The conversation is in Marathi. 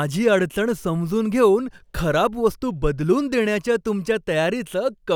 माझी अडचण समजून घेऊन खराब वस्तू बदलून देण्याच्या तुमच्या तयारीचं